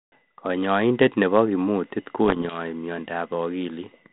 Kanyaindet nebo kimutit konyai miondap akilit